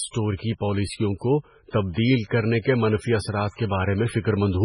store کی پالیسیوں کو تبدیل کرنے کے منفی اثرات کے بارے میں فکر مند